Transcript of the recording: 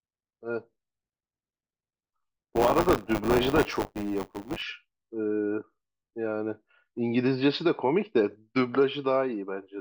evet. Bu arada dublajı da çok iyi yapılmış. Ee, yani İngilizcesi de komik de dublajı daha iyi bence